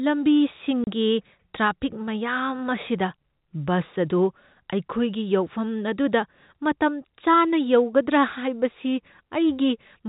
ꯂꯝꯕꯤꯁꯤꯡꯒꯤ traffic ꯃꯌꯥꯝ ꯑꯁꯤꯗ bus ꯑꯗꯨ ꯑꯩꯈꯣꯏꯒꯤ ꯌꯧꯐꯝ ꯑꯗꯨꯗ ꯃꯇꯝꯆꯥꯅ ꯌꯧꯒꯗ꯭ꯔꯥ ꯍꯥꯏꯕꯁꯤ ꯑꯩꯒꯤ